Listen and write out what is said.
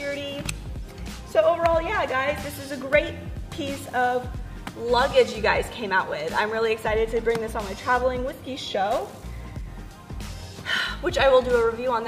security. So overall, yeah guys, this is a great piece of luggage you guys came out with. I'm really excited to bring this on my Traveling Whiskey show which I will do a review on